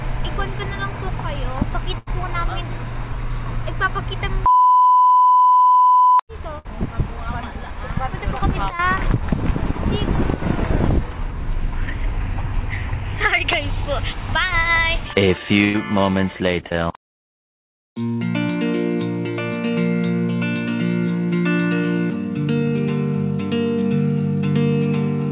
ikon ko na lang po kayo. Pakita po namin. Ipapakita mo dito. Punta po kami sa Sorry guys po. Bye! A few moments later.